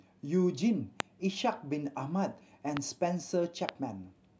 You Jin Ishak Bin Ahmad and Spencer Chapman